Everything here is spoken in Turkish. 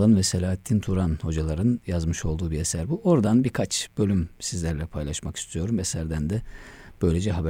ve Selahattin Turan hocaların yazmış olduğu bir eser bu. Oradan birkaç bölüm sizlerle paylaşmak istiyorum. Eserden de böylece